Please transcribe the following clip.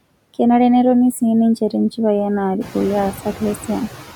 Kenare netoni sii ninche tenchipai enaa lkulie aasak lesiai